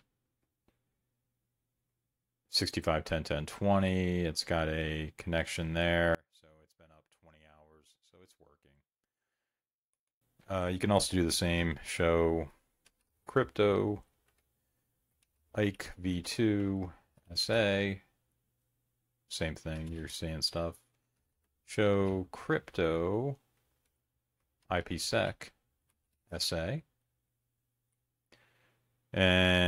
65 10 10 20 it's got a connection there so it's been up 20 hours so it's working uh, you can also do the same show crypto ike v2 sa same thing. You're seeing stuff. Show crypto IPsec SA. And